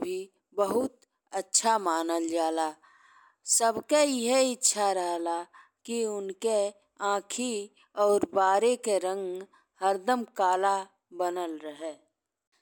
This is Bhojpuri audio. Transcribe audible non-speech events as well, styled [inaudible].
भी बहुत [noise] अच्छा मानल जाला। सबके एह इच्छा रहेला कि ओंके आँखि के और भौं के रंग हरदम काला बनल रहे।